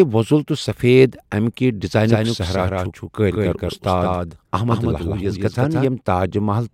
وۄزُل تہٕ سفید، امہِ کہِ ڈیزائنُک سہرا چھُ کٲرۍ گَر استاد احمد لاہوری یَس گژھان یٔمۍ تاج محل